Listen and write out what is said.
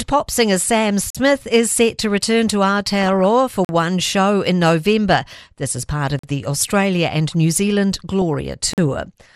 pop singer Sam Smith is set to return to Aotearoa for one show in November. This is part of the Australia and New Zealand Gloria Tour.